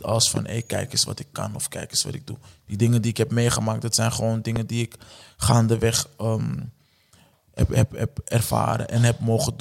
als van, hé, hey, kijk eens wat ik kan of kijk eens wat ik doe. Die dingen die ik heb meegemaakt, dat zijn gewoon dingen die ik gaandeweg ehm, heb, heb, heb ervaren en heb mogen